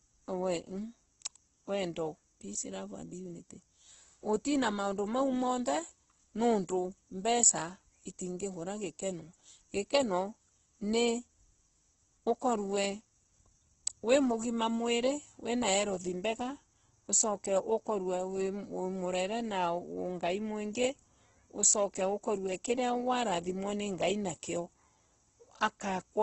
wendo gutii a maundu mau mothe nondu mbesa itingigura gikeno gikeno ni ukurwe wi mugima mwili wina health mbega ucoke ukorwe wi murire na ungai mwingi ucoke kiria. warathimwa ni ngai nakuo agakwonia